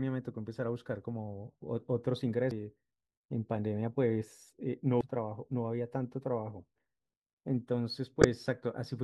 me tocó empezar a buscar como o- otros ingresos porque en pandemia pues eh, no trabajo, no había tanto trabajo. Entonces pues exacto, así fue